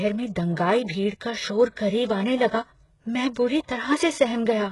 में दंगाई भीड़ का शोर करीब आने लगा, मैं बुरी तरह से सहम गया।